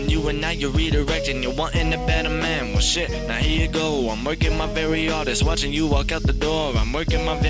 you and now you're redirecting. You're wanting a better man. Well, shit, now here you go. I'm working my very hardest, watching you walk out the door. I'm working my